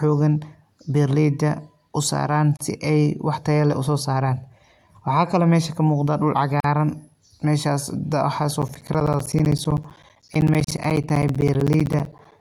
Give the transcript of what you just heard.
xoogan beeraleyda usaaraan si ay wax tayo leh usoo saaran waxa kale meesha kamuuqda dhul cagaaran meeshas waxaso fikrado siineyso in meesha ay tahay beeraleyda